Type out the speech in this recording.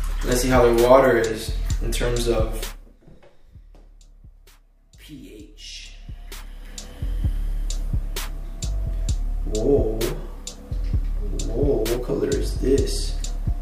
Let's see how their water is in terms of pH. Whoa. Whoa, what color is this?